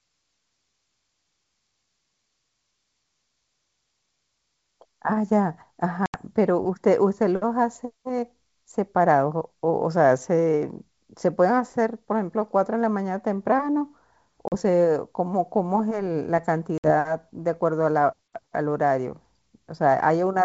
Ah, ya, ajá, pero usted, usted los hace separados, o, o sea, se, se pueden hacer, por ejemplo, cuatro en la mañana temprano, o se, ¿cómo, cómo es el- la cantidad de acuerdo a la- al horario? O sea, ¿hay una